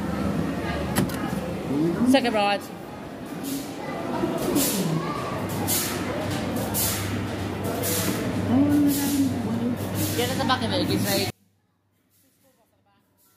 Second ride. Get at the back of it, you like Just pull off at the back.